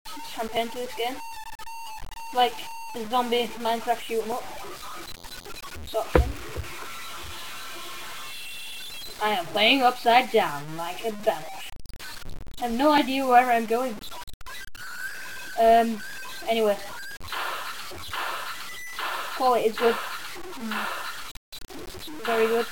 campaign to this game. It's like a zombie Minecraft shoot 'em up sort of thing. I am playing upside down like a badass. I have no idea where I'm going. Um, anyway. Quality is good. Mm. Very good.